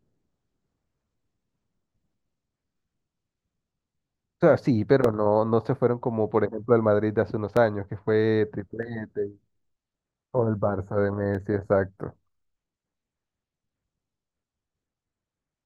sea, sí, pero no, no se fueron como, por ejemplo, el Madrid de hace unos años, que fue triplete, o el Barça de Messi, exacto.